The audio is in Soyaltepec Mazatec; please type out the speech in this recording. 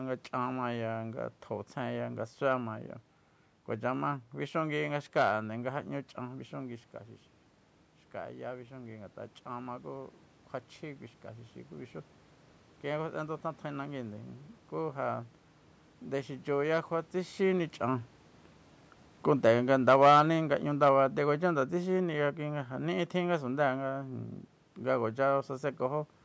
nga ch'anmaya nga tjo tsjenya nga suémaya kuacha ma bixunguinga xka'ende nga ja 'ñu ch'an bixungui xka xixi xka'eya bixungui ngat'a ch'an ma ku kjua chjí kui xka xixi ku bixú kuinga kjuas'endu tjaentjaen nanguinde ku ja ndexichuya kjua tsixíni ch'an ku nde nga ndabaní nga 'ñu nadba nde kuacha tsixíni ngakui nga ni'i tjin ngasundée nga ijin nga kuacha sasenkajó